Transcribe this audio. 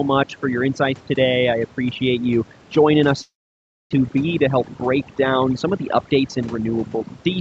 much for your insights today. I appreciate you joining us E2B to help break down some of the updates in renewable